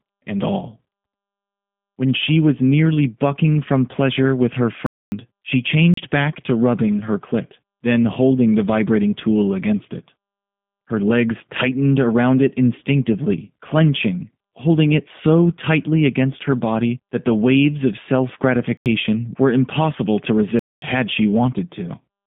and all. When she was nearly bucking from pleasure with her friend, she changed back to rubbing her clit, then holding the vibrating tool against it. Her legs tightened around it instinctively, clenching, holding it so tightly against her body that the waves of self gratification were impossible to resist had she wanted to.